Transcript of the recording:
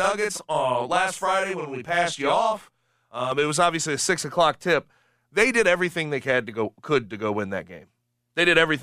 Nuggets uh, last Friday when we passed you off. Um, it was obviously a six o'clock tip. They did everything they had to go could to go win that game. They did everything